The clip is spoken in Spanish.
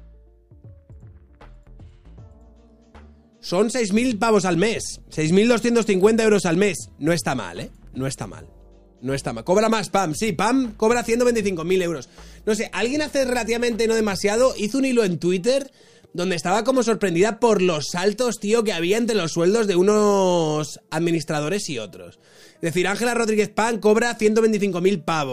Son 6.000 pavos al mes. 6.250 euros al mes. No está mal, ¿eh? No está mal. No está mal. Cobra más PAM. Sí, PAM cobra 125.000 euros. No sé, alguien hace relativamente no demasiado hizo un hilo en Twitter donde estaba como sorprendida por los saltos, tío, que había entre los sueldos de unos administradores y otros. Es decir, Ángela Rodríguez Pan cobra 125.000 pavos,